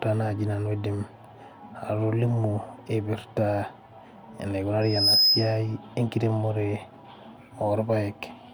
taa naaji nanu aidim atolimu eipirta eneikunari ena siai enkiremore orpayek.